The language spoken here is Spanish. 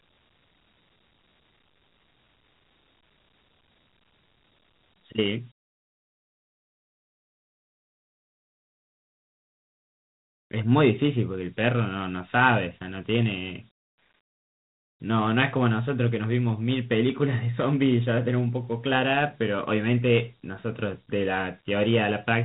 Sí, es muy difícil porque el perro no, no sabe, o sea, no tiene No, no es como nosotros que nos vimos mil películas de zombies y ya la tenemos un poco clara, pero obviamente nosotros de la teoría a la práctica